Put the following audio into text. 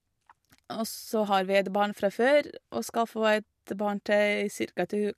Og så har vi et barn fra før, og skal få et barn til cirka til